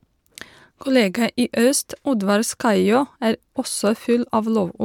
Kollega i øst, Oddvar Skaiaa , er også full av lovord.